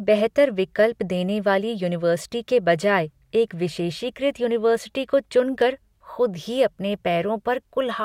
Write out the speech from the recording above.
बेहतर विकल्प देने वाली यूनिवर्सिटी के बजाय एक विशेषीकृत यूनिवर्सिटी को चुनकर खुद ही अपने पैरों पर कुल्हाड़ी